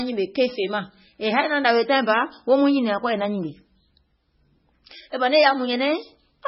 nyìmè keì fèemȧŋ, è haì wa nȧwèè nɔŋ taìŋ bà, wo muiŋ nyɛ̀nìȧŋ kɔɔ è naŋ nyìngè, e bȧ niŋ yaȧa mùŋ nyɛ̀nɛìŋ,